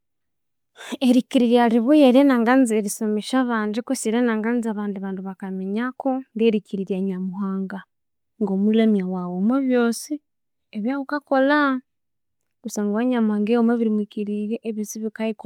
Erikirirya ribuya eryananganza erisomesya abandi kwisi eryananganza abandi bandu bakaminyako ryerikirirya nyamuhanga ngo mulhamya wawu imwa byosi ebyaghukakolha kusangwa eya nyamuhanga iyo wamabirimwikirirya ebyosi bikaghikolha